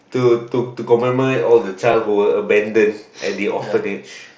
to to compromise all the child who were abandoned at the orphanage